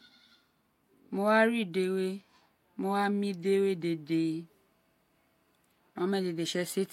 mo wa rí ide we mo wa mí ide wi dèdè mo mí dede tsi esete